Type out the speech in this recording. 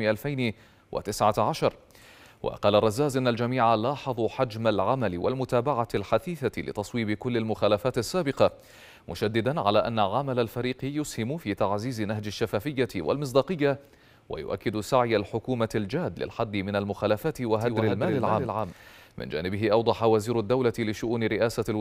2019 وقال الرزاز إن الجميع لاحظوا حجم العمل والمتابعة الحثيثة لتصويب كل المخالفات السابقة مشددا على أن عمل الفريق يسهم في تعزيز نهج الشفافية والمصداقية ويؤكد سعي الحكومة الجاد للحد من المخالفات وهدر المال العام من جانبه أوضح وزير الدولة لشؤون رئاسة